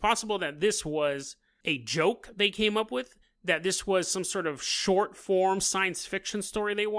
possible that this was a joke they came up with, that this was some sort of short form science fiction story they